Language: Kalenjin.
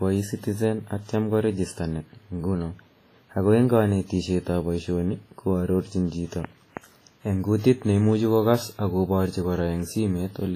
kowa ecitizen atiam korijistan nguno. Ako eng' kanetishet ap poishoni, koarorcbin chito eng' kutit ne imuchi kokass ak koparchi kora eng' simet ole